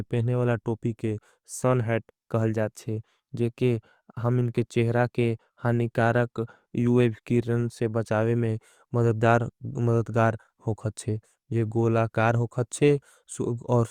पहने वाला टोपी के सन हैट कहल जाथ शे जे के हम इनके। छेहरा के हाणिकारक यूएव की रण से बचावे में मदददार। मदददगार होखत